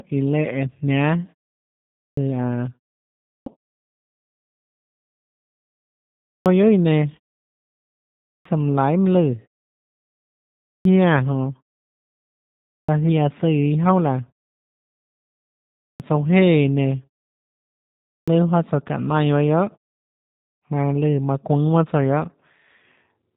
iã léhã ñanã jniánâ aå joà guiohà iã nenã søã manã laihà mønâ lùã jiánã jonã taã ziaã søã iâ jouà laã tsouã jéã iã nenã lùã juáhã tsoå çáhå nainã baâ guiohà manã lùã manã çuùnâ bahâ tsouã guiohà